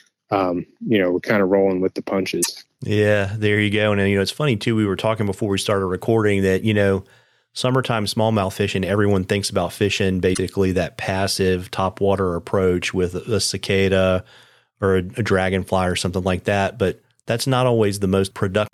um, you know, we're kind of rolling with the punches. Yeah, there you go. And, you know, it's funny too. We were talking before we started recording that, you know, summertime smallmouth fishing, everyone thinks about fishing basically that passive topwater approach with a cicada or a, a dragonfly or something like that. But that's not always the most productive